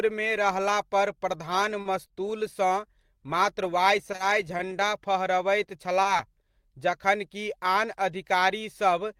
रहला पर प्रधान मस्तूलसँ मात्र वायसराय झण्डा फहरबैत छलाह जखन कि आन अधिकारीसभ